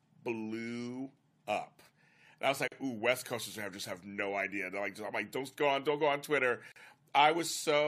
blew up. And I was like, ooh, West Coasters have just have no idea. They're like, I'm like, don't go on, don't go on Twitter. I was